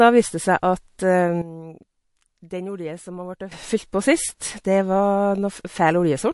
da viste det seg at den olje som har vorte fylt på sist, det var noe f feil oljesort.